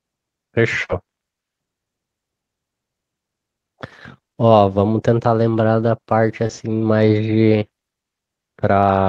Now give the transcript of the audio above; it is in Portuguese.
Fechou. Ó, vamos tentar lembrar da parte, assim, mais de para